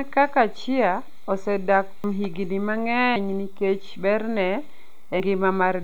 kaka chia osedak kuom higni mang'eny nikech berne e ngima mar